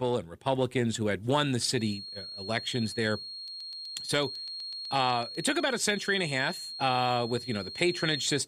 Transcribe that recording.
and Republicans who had won the city elections there. So. it took about a century and a half with you know the patronage system,